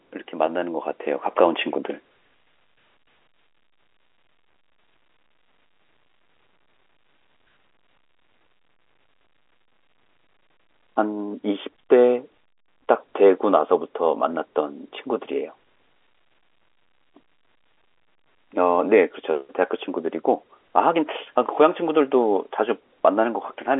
이렇게 만나는 것 같아요. 가까운 친구들. 한 20대 딱 되고 나서부터 만났던 친구들이에요. 어, 네, 그렇죠. 대학교 친구들이고. 아, 하긴, 아, 그 고향 친구들도 자주 만나는 것 같긴